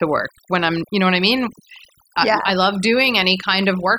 to work when I'm, you know what I mean? Yeah. I, I love doing any kind of